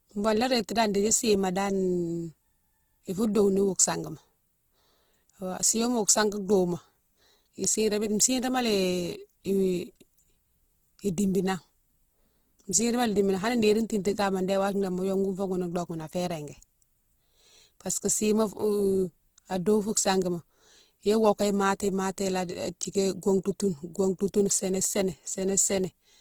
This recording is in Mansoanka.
Bon la réti dane dékdi sima dane ifou douil ni wo sanguima, siyoma o sangui douilma ichig-ré, chig-réma lé idibinan, chig-réma lé idibinan hanni niri tineti kama dé watine dé mo yongou fo ghounne dokoughoune afé régui parce que sima fou ado fou sanguima yé woké mati- mati lé a thigué gontoutoune- gontoutoune sini- sini, sini-